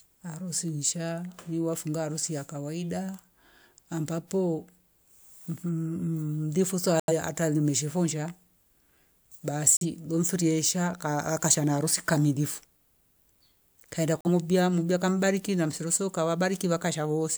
Harusi insha liwafunga harusi ya kawaida ambapo mhh mm- mmndifosa alia ata limeshe vonja basi lo ifureesha ka akashana harusi kamilifu kaenda kwa mobia ubia kambariki na msero kawabariki vakasha woose